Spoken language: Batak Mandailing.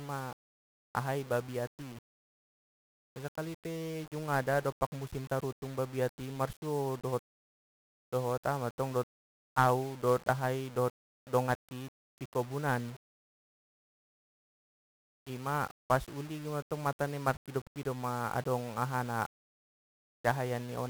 ima ahai babiat i, na sakali pe jungada doppak musim tarutung babiat i marsuo doho- dohot aha mantong dohot au dohot aha i dongan ki i kobunan ima pas uligin mantong mata nai kidop kidop ma adong ahana cahaya na ona